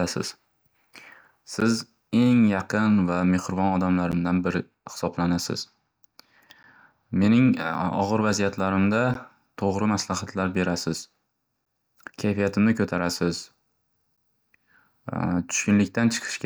bilasiz. Siz eng yaqin va mehribon odamlarimdan biri hisoblanasiz. Mening og'ir vaziyatlarimda tog'ri masalahatlar berasiz. Kayfiyatimni ko'tarasiz. Tushkunlikdan chiqishga